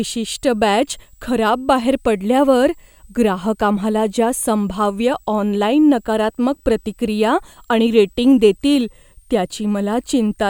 विशिष्ट बॅच खराब बाहेर पडल्यावर ग्राहक आम्हाला ज्या संभाव्य ऑनलाइन नकारात्मक प्रतिक्रिया आणि रेटिंग देतील, त्याची मला चिंता